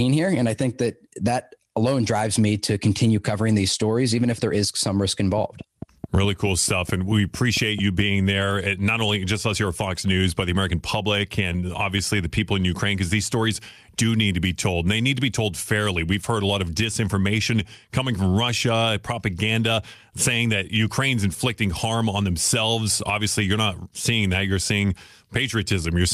being here. And I think that that alone drives me to continue covering these stories, even if there is some risk involved. Really cool stuff. And we appreciate you being there, at not only just us here at Fox News, but the American public and obviously the people in Ukraine, because these stories do need to be told and they need to be told fairly. We've heard a lot of disinformation coming from Russia, propaganda saying that Ukraine's inflicting harm on themselves. Obviously, you're not seeing that. You're seeing patriotism. You're